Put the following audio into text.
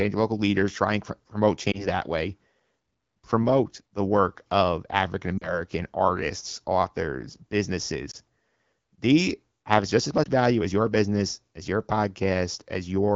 to local leaders, try and pr- promote change that way. Promote the work of African American artists, authors, businesses. The have just as much value as your business, as your podcast, as your